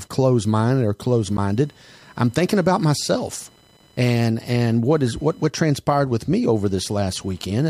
of closed minded or closed minded, I'm thinking about myself and and what is what what transpired with me over this last weekend